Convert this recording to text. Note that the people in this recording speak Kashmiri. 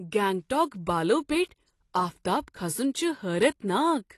گنگٹوک بالو پیٹھۍ آفتاب کھسن چھُ حیرتناک۔